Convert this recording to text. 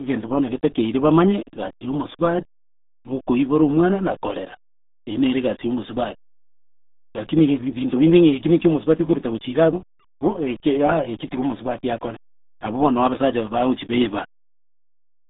Egento bono batakeire bamanye, egasi ya omosubati nokoibora omwana nakorera, eywo nere egasi ya omosubati, rakinii ebi binto binde ng'a eki na ekia omosubati okoruta gochia iga abwo, bo eke ah eki tiga omosubati akore, abwo bono no abasacha aba bagochia baeba